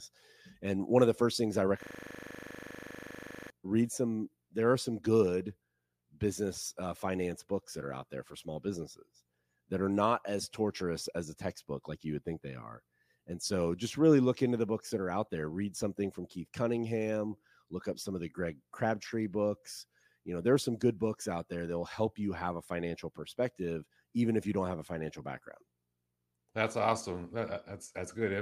And one of the first things I recommend read some, there are some good business uh, finance books that are out there for small businesses that are not as torturous as a textbook like you would think they are. And so just really look into the books that are out there. Read something from Keith Cunningham, look up some of the Greg Crabtree books. You know, there are some good books out there that will help you have a financial perspective, even if you don't have a financial background. That's awesome. That, that's that's good